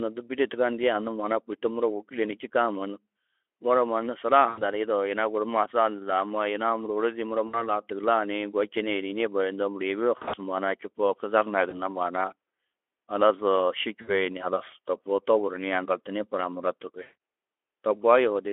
du bîde tugandiã, anna maana-ã kôi to muro wôkule ni čîkã mannu, muro mannu sulaha hunda ni yidao, yina guru ma yunu-ã muro ôrozi-ĩ muro, lau tugulaa nii go čenîe yunu yinîe barayundoo muro, êboo has maana-ã čupoo, kusar hunã gunna maana-ã halas ši čurii ni halas to koo toburru nii agaltinĩ korã muro tûrri. To koo yohidi,